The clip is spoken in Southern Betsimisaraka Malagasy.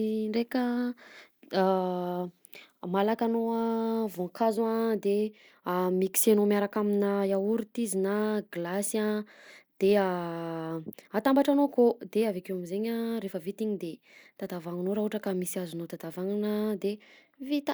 ndreka a malaka anao a voankazo a de mixenao miaraka amina yaourt izy na glace a dia atambatranao akao dia aveo amizegny rehefa vita iny de tatavagnonao raha ohatra ka misy azonao tatavagnona de vita.